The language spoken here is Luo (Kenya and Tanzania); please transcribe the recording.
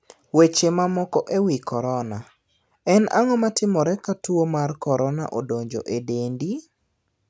Weche mamoko e wi korona:En ang`o ma timore ka tuo mar korona odonjo e dendi?